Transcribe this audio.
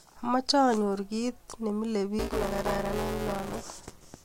Amache anyor kito nemilebich ne kararan eng lakok